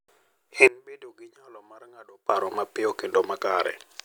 En bedo gi nyalo mar ng'ado paro mapiyo kendo makare.